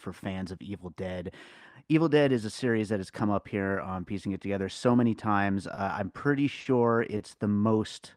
for fans of Evil Dead. Evil Dead is a series that has come up here on Piecing It Together so many times. Uh, I'm pretty sure it's the most